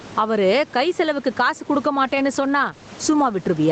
அவரு கைச்செலவுக்கு காசு குடுக்கமாட்டேன்னு சொன்னா, சும்மா விட்ருவியா...